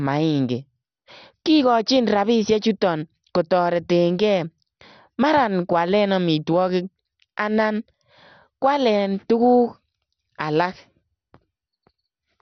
maingi kigochiin rapisheek chutoon kotareteen gei maran kwaleen amitwagiik anan kwaleen tuguuk alaak.